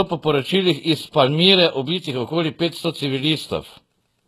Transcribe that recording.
po poročilih iz Palmire ubitih okoli petsto civilistov.